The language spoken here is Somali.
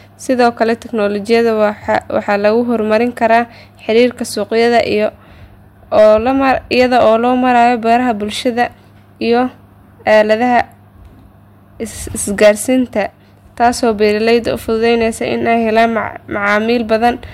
Sidoo kale tignoolajiyada waxaa lagu horumarin karaa xiriirka suuqyada iyada oo loo marayo baraha bulshada iyo aaladaha isgaarsiinta, taasoo beeraleyda u fududeynaysa in ay helaan macaamiil badan